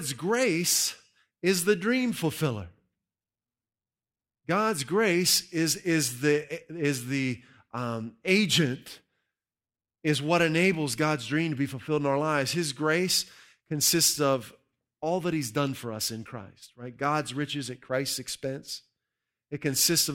grace is the dream fulfiller. God's grace is, is the, is the um, agent is what enables God's dream to be fulfilled in our lives. His grace consists of all that He's done for us in Christ, right? God's riches at Christ's expense. It consists of